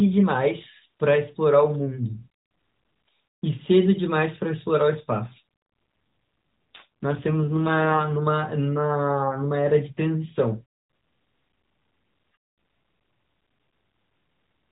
demais para explorar o mundo e cedo demais para explorar o espaço. Nascemos numa, numa, na- numa era de transição.